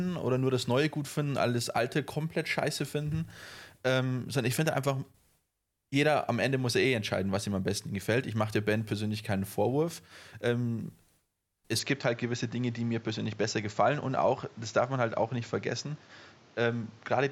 oder nur das Neue gut finden, alles Alte komplett scheiße finden, ähm, sondern ich finde einfach, jeder am Ende muss eh entscheiden, was ihm am besten gefällt. Ich mache der Band persönlich keinen Vorwurf. Ähm, es gibt halt gewisse Dinge, die mir persönlich besser gefallen und auch, das darf man halt auch nicht vergessen, ähm, gerade